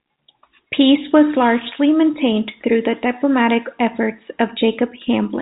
Peace was largely maintained through the diplomatic efforts of Jacob Hamblin.